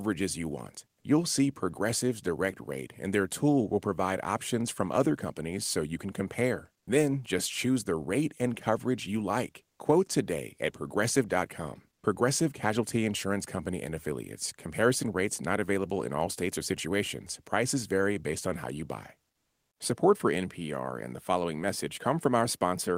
coverages you want. You'll see Progressive's direct rate, and their tool will provide options from other companies so you can compare. Then just choose the rate and coverage you like. Quote today at progressive.com. Progressive Casualty Insurance Company and Affiliates. Comparison rates not available in all states or situations. Prices vary based on how you buy. Support for NPR and the following message come from our sponsor,